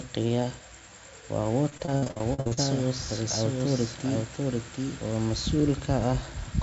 kashaqeya wa Water resource Authority o masuul ka'ah